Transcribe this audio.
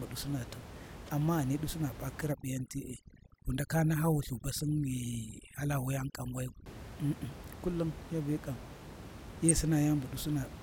bu ɗusina tau, amma ghani ɗusina p’a khirap’iyan te’e mu ndaka naha wulthu balthin ghi hala wuyani kan wayu umm-umm kullum yabe ƙam, hi Sina yani bu ɗusina